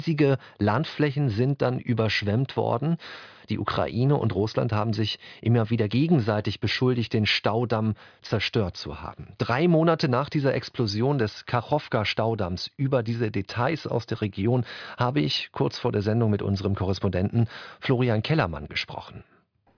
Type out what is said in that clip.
Riesige Landflächen sind dann überschwemmt worden. Die Ukraine und Russland haben sich immer wieder gegenseitig beschuldigt, den Staudamm zerstört zu haben. Drei Monate nach dieser Explosion des Kachowka-Staudamms über diese Details aus der Region habe ich kurz vor der Sendung mit unserem Korrespondenten Florian Kellermann gesprochen.